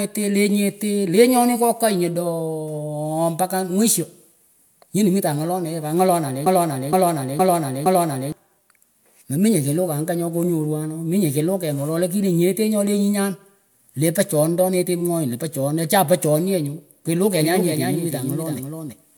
neteh lenyeteh lenyonich kokoi lah doooh mpaka mwishah nyinih mitahngahloneyeh pat ngahlonah lenyonih meminyeh kilughah angah nyoh konyorwahhooh minyeh kilughen wolo lakini nyeteh nyoleh nyinyan leh pachondeh mwoenyih lah pochon achah ochon yenyuh kilughenyan nyeteh nyinih mihtah ngololay.